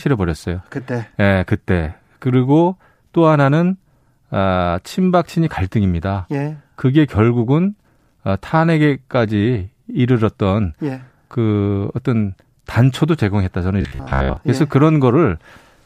버렸어요. 그때. 예, 그때. 그리고 또 하나는 아, 친박 친이 갈등입니다. 예. 그게 결국은 아, 탄핵에까지 이르렀던 예. 그 어떤 단초도 제공했다 저는 이렇게 아, 봐요. 예. 그래서 예. 그런 거를